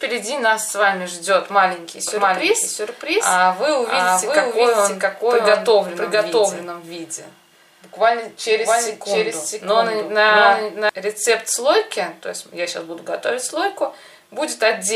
впереди нас с вами ждет маленький сюрприз. А вы увидите, какой он в приготовленном виде. Буквально через секунду. Но на, на рецепт слойки, то есть я сейчас буду готовить слойку, будет отдельный,